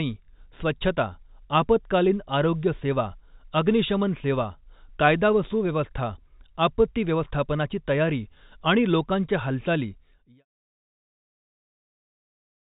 स्वच्छता, आपत्कालीन आरोग्य सेवा, अग्निशमन सेवा, कायदा व सुव्यवस्था, आपत्ती व्यवस्थापनाची तयारी आणि लोकांच्या हालचाली यासाठी बरेच पूर्वनियोजन आवश्यक